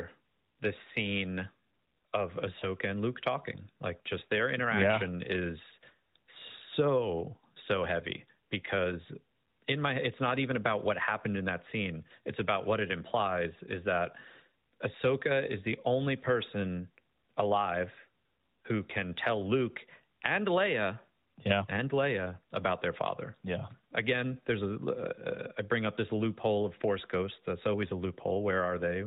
the scene of Ahsoka and Luke talking. Like, just their interaction yeah. is so so heavy because in my it's not even about what happened in that scene. It's about what it implies is that Ahsoka is the only person alive who can tell Luke and Leia yeah. and Leia about their father. Yeah. Again, there's a. Uh, I bring up this loophole of Force Ghost. That's always a loophole. Where are they?